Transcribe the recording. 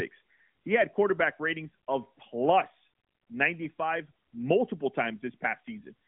picks. He had quarterback ratings of plus 95 multiple times this past season.